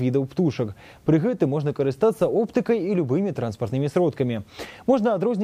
відаў птушак. Пры гэтым можна карыстацца оптыкай і любымі транспартнымі сродкамі. Можна адрозніць